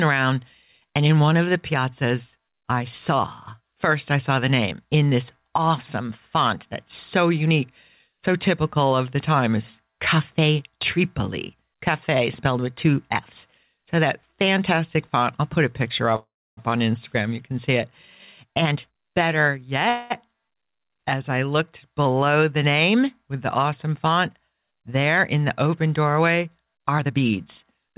around. And in one of the piazzas, I saw first, I saw the name in this awesome font that's so unique, so typical of the time is Cafe Tripoli. Cafe spelled with two F's. So that fantastic font. I'll put a picture up on Instagram. You can see it. And better yet, as I looked below the name with the awesome font, there in the open doorway are the beads.